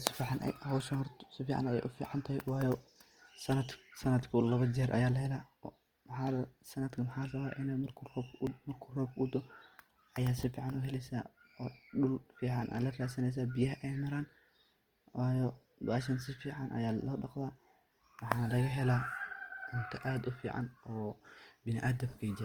sufican Aya u ficantahay, wayo santki lawa jeer Aya laheelah, santkan mxaa la rabah inu marku roob u daaho Aya sufican u heeleysah, oo duul fican Aya la ratsaneysah, biyahay ay maran waayo hooshan sufican Aya lo daqtah, mxalagahelah cuunta aad u fican oo binaadam AA